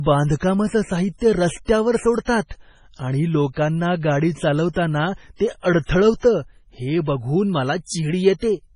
बांधकामाचं साहित्य रस्त्यावर सोडतात आणि लोकांना गाडी चालवताना ते अडथळवतं हे बघून मला चीड येते.